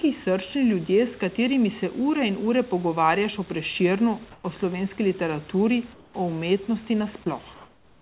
srčni ljudje, s katerimi se ure in ure pogovarjaš o Prešernu, o slovenski literaturi, o umetnosti na sploh.